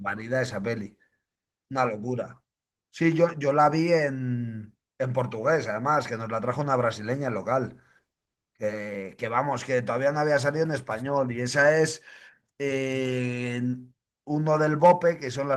barbaridad esa peli, una locura. Sí, yo, yo la vi en, en portugués, además, que nos la trajo una brasileña local, que, que vamos, que todavía no había salido en español, y esa es... eh, uno del BOPE, que son las